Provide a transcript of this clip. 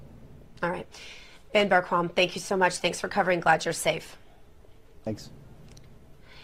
All right. Ben Bergquam, thank you so much. Thanks for covering. Glad you're safe. Thanks.